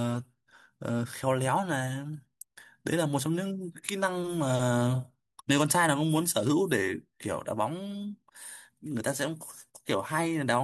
ờ, khéo léo này đấy là một trong những kỹ năng mà người con trai nào cũng muốn sở hữu để kiểu đá bóng người ta sẽ kiểu hay đá bóng